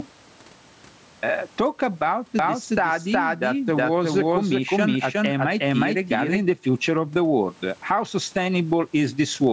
talk about the study that was commissioned at MIT regarding the future of the world. How sustainable is this